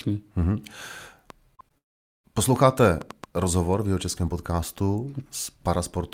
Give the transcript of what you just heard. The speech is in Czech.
Mm-hmm. Posloucháte rozhovor v jeho českém podcastu s parasportovcem,